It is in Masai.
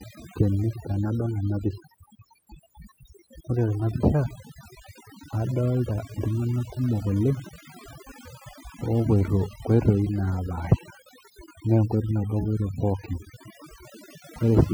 tene tanadol ena pisha ore tenapisha adolta ltunganak kumok oleng opoito nchoot napasha mechoto nabo epuoitoi ore si